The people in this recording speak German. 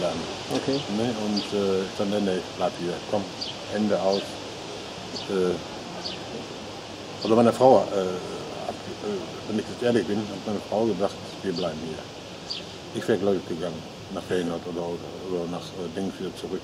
an. Okay. Ne? Und äh, dann, ne, bleib hier, komm, Ende aus. Äh, oder meine Frau äh, wenn ich jetzt ehrlich bin, hat meine Frau gesagt, wir bleiben hier. Ich wäre, glaube ich, gegangen, nach Feyenoord oder, oder, nach äh, Dings wieder zurück.